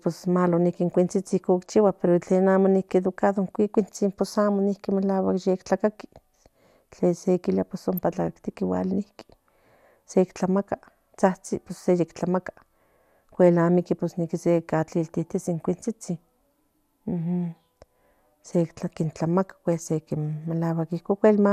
malo cuicuintsin pues educado in cuicuintsin pues tlacaqui tlense quilia tlacaki se tlamaca